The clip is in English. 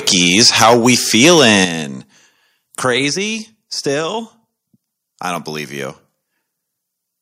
Quickies. How we feeling? Crazy? Still? I don't believe you.